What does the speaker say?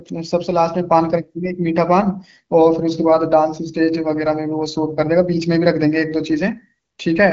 अपने सबसे लास्ट में पान करेंगे एक मीठा पान और फिर उसके बाद डांस स्टेज वगैरह में भी वो शूट कर देगा बीच में भी रख देंगे एक दो चीजें ठीक है